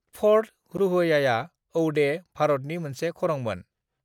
"Fort रुहयाआ औडे, भारतनि मोनसे खरंमोन।"